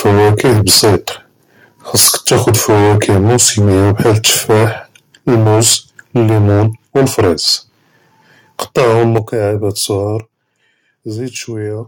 אלפואכה בסיט חאצכ תאכ'ד פואכה מוסמיה בחאל אלתפאח, אלמוז, אללימון ואלפריז, קטעהום מקעבּאת צע'אר, זיד שויה